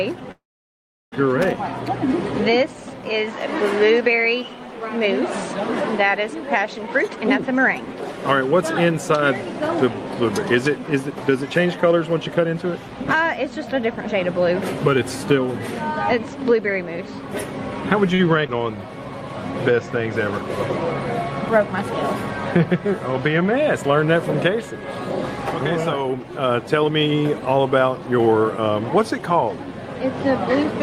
Puree. This is blueberry mousse. That is passion fruit, and Ooh. that's a meringue. All right, what's inside the blueberry? Is it is it does it change colors once you cut into it? Uh, it's just a different shade of blue. But it's still. It's blueberry mousse. How would you rank it on best things ever? Broke my scale. I'll oh, be a mess. Learn that from Casey. Okay, right. so uh, tell me all about your um, what's it called? It's a blueberry